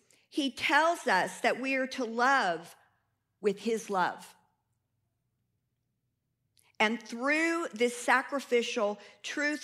He tells us that we are to love with his love. And through this sacrificial, truthful,